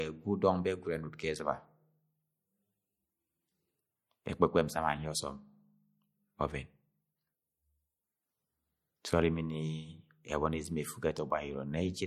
egwu dọng be gwild ẹnud ga ezɨba ekpekpem dasam anyi osom ọvẹn sẹ orimini ẹboni izɨm efu ga ẹtọgbọ ayọrọ nẹ ejere